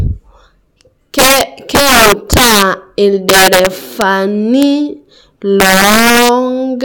keutaa ilderefani logarrin,